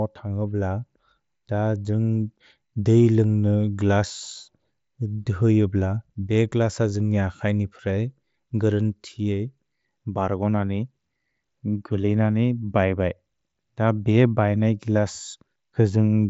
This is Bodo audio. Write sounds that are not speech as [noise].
तअ ब्ल, द द्ज्न्ग् देय् ल्न्ग् न् ग्लस् ध्ये [hesitation] ब्ल। बे ग्लस द्ज्न्ग् यक्सैनि प्रए, न्ग्र्न् तिये, बर्गो नने, गुल् नने, बै बै। द बे बैन ग्लस् क् द्ज्न्ग्